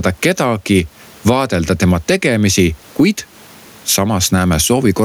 kedagi, vaadelda tema tegemisi, kuid samas näeme soovi